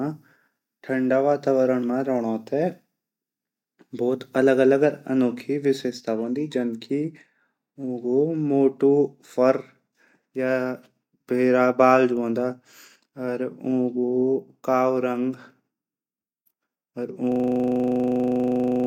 मा ठंडा वातावरण मा रौणू कू बहुत अलग अलग और अनोखी विशेषता हूंदी। कि मोटू खूर और भैरा बाल हूंदा और ऊ कालू रःग और